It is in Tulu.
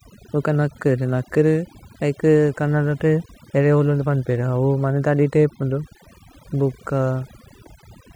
ഭുക നക്കരു നക്കരു ഐക കനലതു ഏരഹോലു। ഉന്ത പന്പേദ ഔ മന്ന ഥദിതു ഇപുന്ദു ഭുക।